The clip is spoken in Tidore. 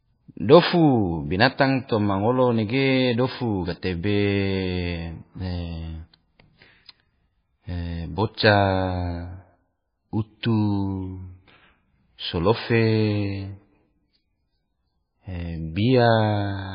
Dofu, binatang toma ngolo ge dofu, gatebe boca, utu, solofe, bia,